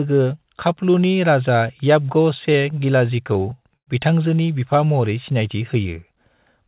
लोगो खापलूनि राजा याबगो शे गिलाज़ीखौ बिथांजोनि बिफा महरै सिनायथि होयो,